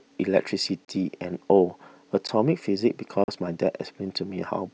electricity and oh atomic physics because my dad explained to me how